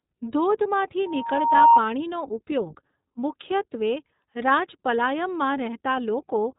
ધોધમાંથી નીકળતા પાણીનો ઉપયોગ મુખ્યત્વે રાજપલાયમમાં રહેતા લોકો